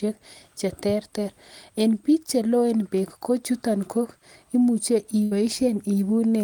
che terter. En biik che loen beek kochuton ko imuche iboisien iibunen